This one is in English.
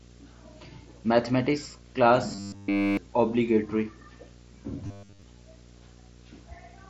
Mathematics class is obligatory.